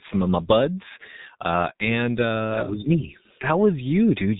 some of my buds. Uh, and uh, that was me. That was you, dude.